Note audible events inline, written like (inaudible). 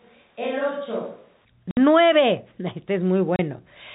el 8. 9. (laughs) Este es muy bueno.